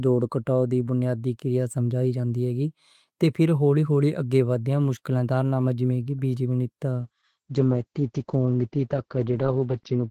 جوڑ، گھٹاؤ تے بنیادی کریا سکھائی جاندی، تے پھر ہول ہولے اگے ودھیا مشکل نام جیوں کہ بیجگنیت، جیومیٹری، جو بچے نوں